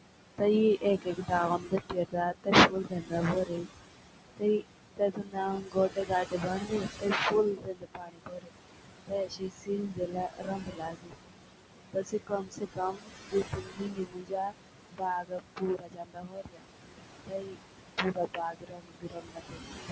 टेटुक टेस्ट कोरनो की चिट भी रो की नी या जे चिट रोलो तो होइनी